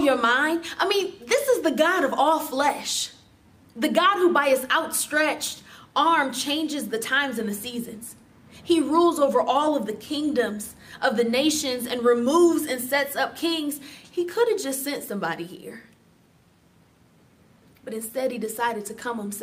your mind? I mean, this is the God of all flesh, the God who by his outstretched arm changes the times and the seasons. He rules over all of the kingdoms of the nations and removes and sets up kings. He could have just sent somebody here but instead he decided to come